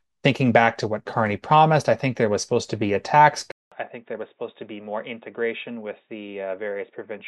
thinking back to what Carney promised, I think there was supposed to be a tax cut. I think there was supposed to be more integration with the uh, various provincial